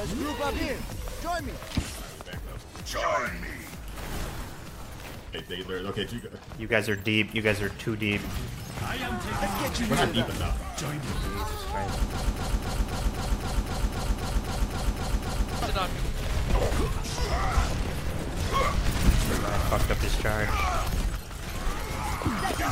up here. Join me. Join me. Hey, they, okay, you, go. you guys are deep. You guys are too deep. I am taking. Let's get you We're not deep enough. Join me. Jesus Christ. use it on me? I fucked up his charge.